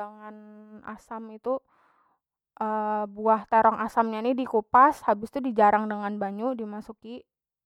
gangan asam itu buah terong asam nya ni dikupas habis tu dijarang dengan banyu dimasuki